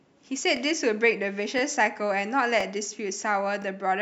he said this would break the vicious cycle and not let disputes sour the broader